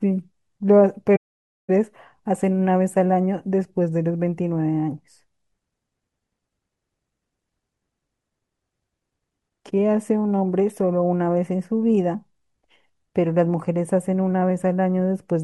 Sí, lo ha- pero mujeres hacen una vez al año después de los 29 años. ¿Qué hace un hombre solo una vez en su vida? Pero las mujeres hacen una vez al año después